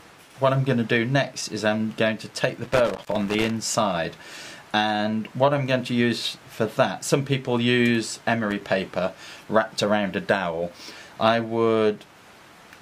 what I'm going to do next is I'm going to take the burr off on the inside and what I'm going to use for that, some people use emery paper wrapped around a dowel. I would